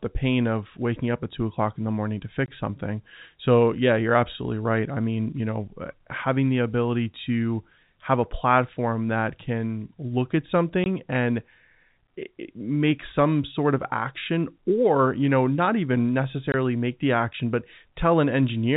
the pain of waking up at two o'clock in the morning to fix something. So, yeah, you're absolutely right. I mean, you know, uh, having the ability to have a platform that can look at something and make some sort of action or, you know, not even necessarily make the action, but tell an engineer,